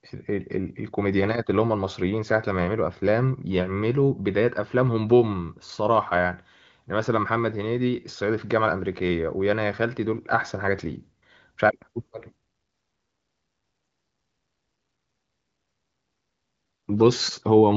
ال ال ال مم. الكوميديانات اللي هم المصريين ساعة لما يعملوا أفلام يعملوا بداية أفلامهم بوم الصراحة يعني يعني مثلا محمد هنيدي الصعيدي في الجامعة الأمريكية ويانا يا خالتي دول أحسن حاجات ليه مش عارف بص هو